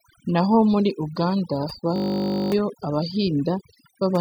naho muri Uganda bakatirayo Abahinda